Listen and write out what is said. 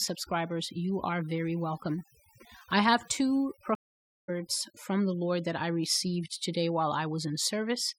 subscribers, you are very welcome. I have two prophetic words from the Lord that I received today while I was in service,